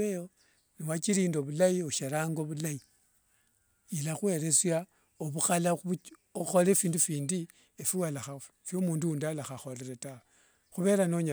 eyo wairinda vulayi oheranga ovulayi ilahweresa ovuhala ohole vindu vindi vyo mundu undi yahahorere ta, huvera nonyala